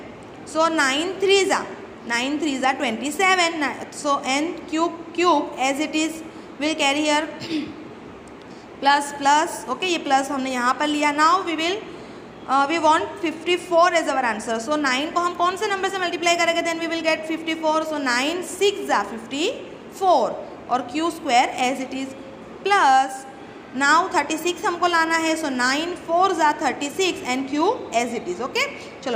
सो nine three ज़ा nine three ज़ा twenty seven so N cube cube as it is will carry here plus plus okay ये plus हमने यहाँ पर लिया now we will we want fifty four as our answer so nine को हम कौन से नंबर से मल्टीप्लाई करेंगे then we will get fifty four so nine six ज़ा फिफ्टी फोर और Q square as it is plus now thirty six हमको लाना है सो नाइन फोर ज़ा thirty six and Q as it is okay चलो